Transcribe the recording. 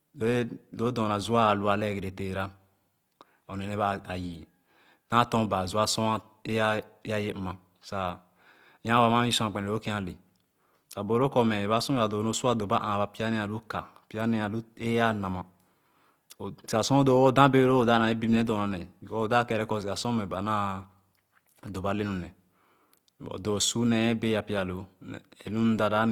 Loo dorna zua a lu ale egere bẽẽ teera naa to baa zua sor ayee mma sa nyaa-woh ii sua kwerne loo keale aborloo kor i sor a doba pyanee aluka ne pyanee a nama siga sor eoodoo o dap bip nagẽ pya